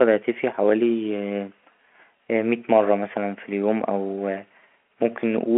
هاتفي حوالي ميت مرة مثلا في اليوم أو ممكن